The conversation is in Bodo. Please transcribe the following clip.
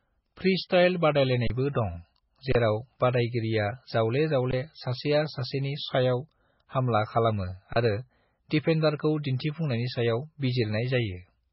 फ्रीस्टाइल बादायलायनायबो दं, जेराव बादायगिरिआ जावले-जावले सासेआ सासेनि सायाव हामला खालामो आरो दिफेन्दारखौ दिन्थिफुंनायनि सायाव बिजिरनाय जायो।